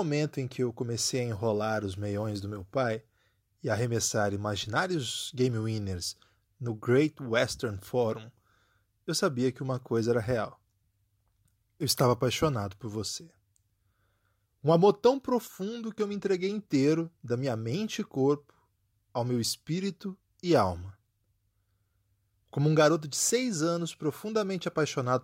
momento em que eu comecei a enrolar os meiões do meu pai e arremessar imaginários game winners no Great Western Forum, eu sabia que uma coisa era real. Eu estava apaixonado por você. Um amor tão profundo que eu me entreguei inteiro, da minha mente e corpo, ao meu espírito e alma. Como um garoto de seis anos profundamente apaixonado